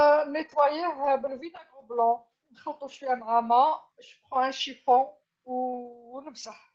نيتواييه بالخل الأبيض، نخلطو شويه مع ما، آخذ قطعة قماش ونمسح،